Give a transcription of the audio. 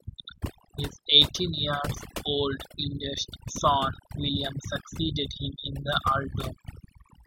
His eighteen-year-old eldest son William succeeded him in the earldom.